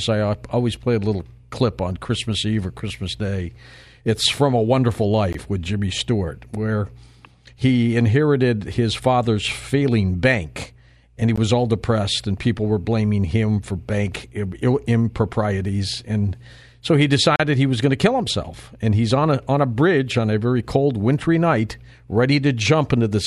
I always play a little clip on Christmas Eve or Christmas Day. It's from A Wonderful Life with Jimmy Stewart, where he inherited his father's failing bank and he was all depressed, and people were blaming him for bank improprieties. And so he decided he was going to kill himself. And he's on a, on a bridge on a very cold, wintry night, ready to jump into this